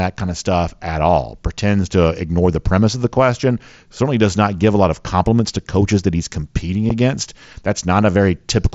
that kind of stuff at all, pretends to ignore the premise of the question, certainly does not give a lot of compliments to coaches that he's competing against. That's not a very typical